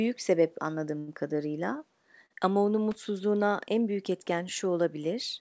büyük sebep anladığım kadarıyla. Ama onun mutsuzluğuna en büyük etken şu olabilir.